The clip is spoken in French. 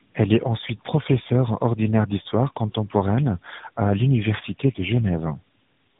Elle est ensuite professeure ordinaire d'histoire contemporaine à l’Université de Genève.